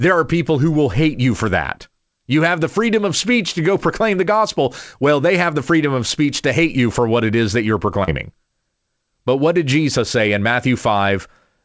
there are people who will hate you for that. You have the freedom of speech to go proclaim the gospel. Well, they have the freedom of speech to hate you for what it is that you're proclaiming. But what did Jesus say in Matthew 5,